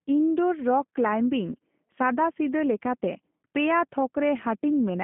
Indore rock climbing ᱥᱟᱫᱟᱥᱤᱫᱟᱹ ᱞᱮᱠᱟᱛᱮ ᱯᱮᱭᱟ ᱛᱷᱚᱠ ᱨᱮ ᱦᱟᱹᱴᱤᱧ ᱢᱮᱱᱟᱜ